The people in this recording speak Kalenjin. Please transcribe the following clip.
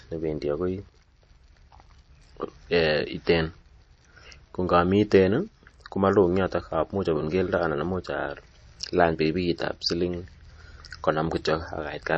ne wendi akoi Iten. Ko ngami Iten komalo eng' yotok. Imuchi alany pikipikit ap siling' konom kityo, ak aiit